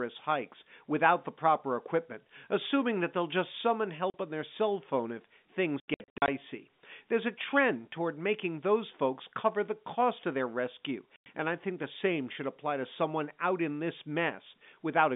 hikes without the proper equipment, assuming that they'll just summon help on their cell phone if things get dicey. There's a trend toward making those folks cover the cost of their rescue, and I think the same should apply to someone out in this mess without a